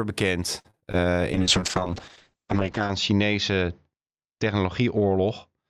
bekent in een soort van Amerikaans-Chinese technologieoorlog.